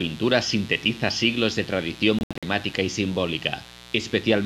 pintura sintetiza siglos de tradición matemática y simbólica, especialmente